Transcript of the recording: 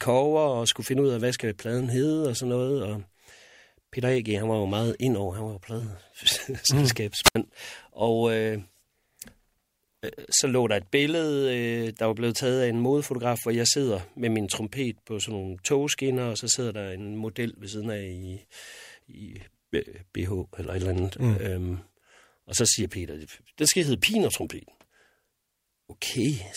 cover og skulle finde ud af, hvad skal pladen hedde og sådan noget. Og, Peter A.G., han var jo meget over, han var jo pladeselskabsmand. Mm. Og øh, øh, så lå der et billede, øh, der var blevet taget af en modefotograf, hvor jeg sidder med min trompet på sådan nogle togskinner, og så sidder der en model ved siden af i, i BH øh, eller et eller andet. Mm. Øhm, og så siger Peter, det skal hedde Pinertrompeten. Okay,